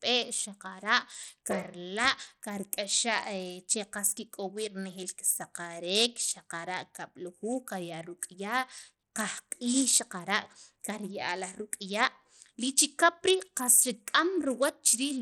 xaqara' kar kark'axa' che'el qas kik'ob' wii' renejeel kisaqarek xaqara' kab'lujuj kirya'a laj rik'uya', qajq'iij xaqara' kariya' laj rik'uya' li chikap rii' qas xaq rik'am riwach chiriij